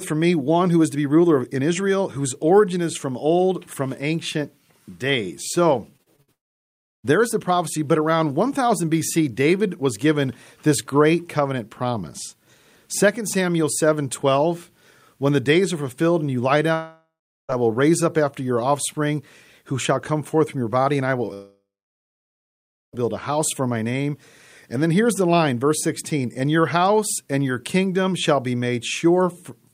from me one who is to be ruler in Israel, whose origin is from old, from ancient days. So there is the prophecy, but around 1000 BC, David was given this great covenant promise. 2 Samuel 7 12, when the days are fulfilled and you lie down I will raise up after your offspring who shall come forth from your body, and I will build a house for my name. And then here's the line, verse 16 And your house and your kingdom shall be made sure